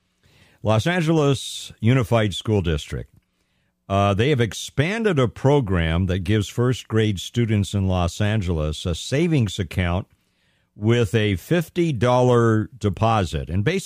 Los Angeles Unified School District. Uh, they have expanded a program that gives first grade students in Los Angeles a savings account with a $50 deposit. And